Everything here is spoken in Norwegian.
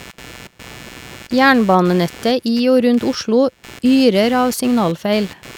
Jernbanenettet i og rundt Oslo yrer av signalfeil.